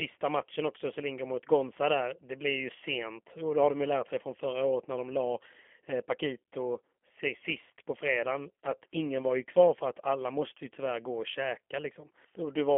sista matchen också, Selinga mot Gonza där, det blir ju sent. Och det har de ju lärt sig från förra året när de la eh, Pakito sig sist på fredagen att ingen var ju kvar för att alla måste ju tyvärr gå och käka liksom. Och det var